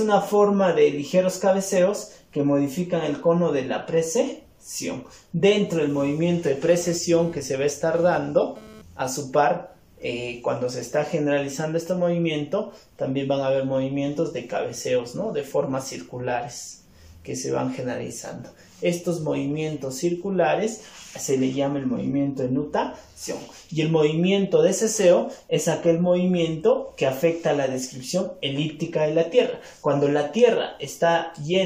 una forma de ligeros cabeceos que modifican el cono de la precesión dentro del movimiento de precesión que se va a estar dando a su par. Eh, cuando se está generalizando este movimiento, también van a haber movimientos de cabeceos, ¿no? De formas circulares que se van generalizando. Estos movimientos circulares se le llama el movimiento de nutación. Y el movimiento de ceseo es aquel movimiento que afecta la descripción elíptica de la Tierra. Cuando la Tierra está yendo